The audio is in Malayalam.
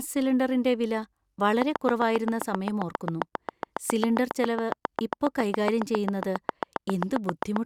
സിലിണ്ടറിന്‍റെ വില വളരെ കുറവായിരുന്ന സമയം ഓർക്കുന്നു. സിലിണ്ടർ ചെലവ് ഇപ്പൊ കൈകാര്യം ചെയ്യുന്നത്എന്ത് ബുദ്ധിമുട്ടാണ്.